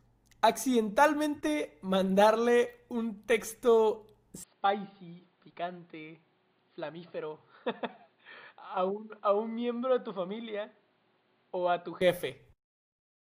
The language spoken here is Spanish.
¿Accidentalmente mandarle un texto spicy, picante, flamífero a un, a un miembro de tu familia o a tu jefe?